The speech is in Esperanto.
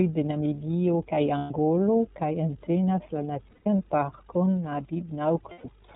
de Namibio kaj Angolo kaj entenas la Nacian Parkon Namib-Naukluft.